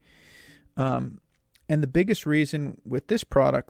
Um, and the biggest reason with this product